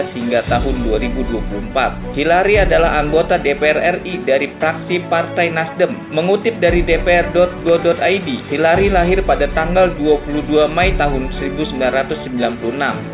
hingga tahun 2024. Hillary adalah anggota DPR RI dari fraksi Partai Nasdem. Mengutip dari dpr.go.id, Hillary lahir pada tanggal 22 Mei tahun 1996.